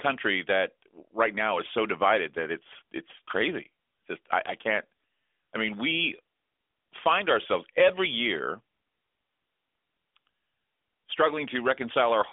country that right now is so divided that it's it's crazy just i, I can't i mean we find ourselves every year struggling to reconcile our